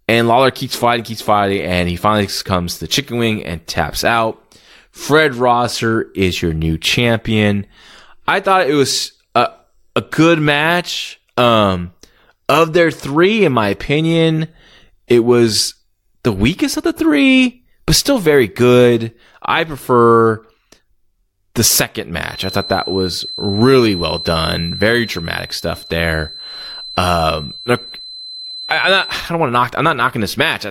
And Lawlor keeps fighting, keeps fighting, and he finally comes to the chicken wing and taps out. Fred Rosser is your new champion. I thought it was a, a good match. Um, of their three, in my opinion, it was the weakest of the three, but still very good. I prefer the second match. I thought that was really well done. Very dramatic stuff there. Um, I, am not, I don't want to knock. I'm not knocking this match. I